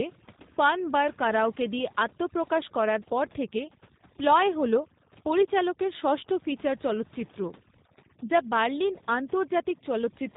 fun Bar Karaoke দিয়ে আত্মপ্রকাশ করার পর থেকে প্লয় হল পরিচালকের ষষ্ঠ ফিচার চলচ্চিত্র, যা বার্লিন আন্তর্জাতিক চলচ্চিত্র